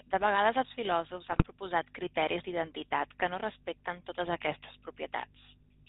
de vegades els filòsofs han proposat criteris d'identitat que no respecten totes aquestes propietats.